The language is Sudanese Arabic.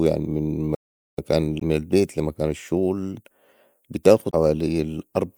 يعني من البيت لي مكان الشغل بتاخد حوالي ال اربعه